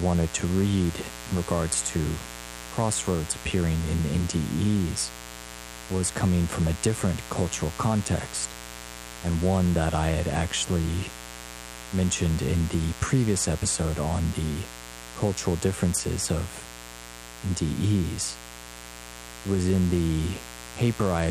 wanted to read in regards to crossroads appearing in NDEs was coming from a different cultural context, and one that I had actually mentioned in the previous episode on the cultural differences of NDEs. It was in the paper I had